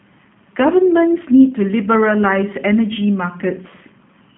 governments need to liberalise energy markets